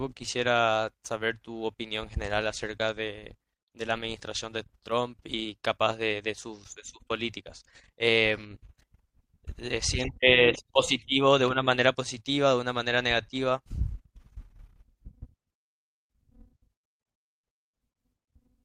quisiera saber tu opinión general acerca de, de la administración de Trump y capaz de, de sus, de sus políticas. Em, ¿te sientes positivo de una manera positiva, de una manera negativa?